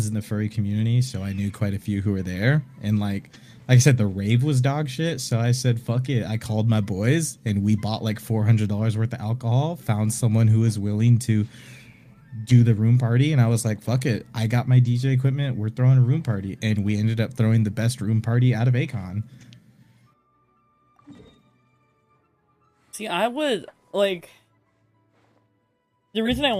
in the furry community, so I knew quite a few who were there. And like like I said, the rave was dog shit. So I said, fuck it. I called my boys and we bought like $400 worth of alcohol, found someone who was willing to do the room party and I was like, fuck it. I got my DJ equipment. We're throwing a room party. And we ended up throwing the best room party out of Acon. See, I would like the reason I